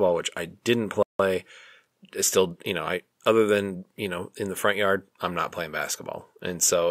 which I didn't play. It's still, you know, I, other than, you know, in the front yard, I'm not playing basketball. And so